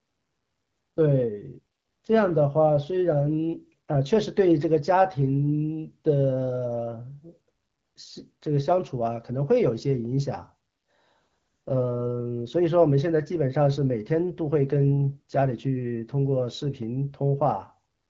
对，这样的话，虽然啊、呃确实对这个家庭的是这个相处啊，可能会有一些影响。嗯，所以说我们现在基本上是每天都会跟家里去通过视频通话